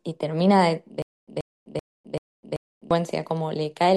y termina de, de- secuencia, como le cae